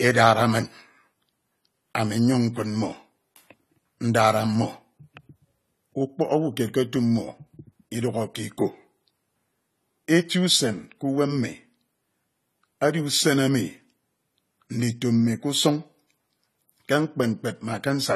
edara min ami nnyuñ nkud mmo ndara mmo. ukpok owu kied ke etu mmo idukho ke iko. Eti usen ke uwem mmi edi usen enu ndito mmi ke usan ke mkped mkped ma ke usan